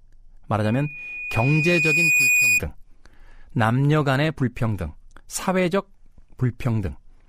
말하자면 경제적인 불평등, 남녀 간의 불평등, 사회적 불평등,